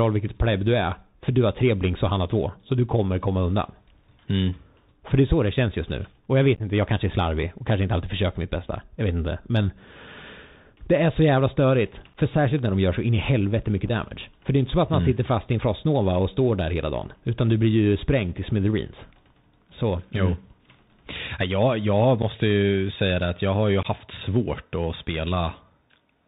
roll vilket pleb du är. För du har tre blinks och han har två. Så du kommer komma undan. Mm. För det är så det känns just nu. Och jag vet inte, jag kanske är slarvig och kanske inte alltid försöker mitt bästa. Jag vet inte. Men det är så jävla störigt. För särskilt när de gör så in i helvete mycket damage. För det är inte så att man mm. sitter fast i en frostnova och står där hela dagen. Utan du blir ju sprängt i smithereens. Så. Jo. Mm. Jag, jag måste ju säga det att jag har ju haft svårt att spela